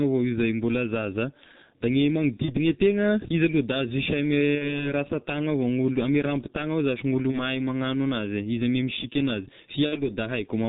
avao io zay mbola zazà, da ny manodidina ny tegna izy aloha da azo isay ame rasan-tagna avao gn'olo, ame rambon-tagna avao zashy gn'olo mahay magnano anazy, izy ame misiky anazy, f'iahy da haiko e